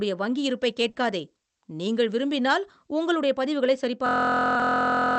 வங்கியிருப்பை கேட்காதே. நீங்கள் விரும்பினால் உங்களுடைய பதிவுகளைச் சரிபாருங்கள்.